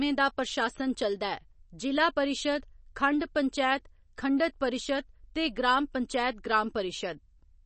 दा प्रशासन चलदा ऐ जिला परिशद् खंड पंचैत खंडत परिशद् ते ग्रांम पंचैत ग्राम परिशद्।